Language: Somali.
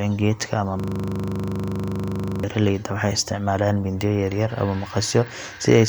geedka ama beeraleyda waxay isticmaalaan mindiyo yaryar ama maqasyo si ay